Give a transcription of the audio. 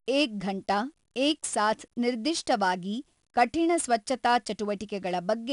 ಏಕ್ ಘಂಟಾ ಏಕ್ ಸಾಥ್ ನಿರ್ದಿಷ್ಟವಾಗಿ ಕಠಿಣ ಸ್ವಚ್ಚತಾ ಚಟುವಟಿಕೆಗಳ ಬಗ್ಗೆ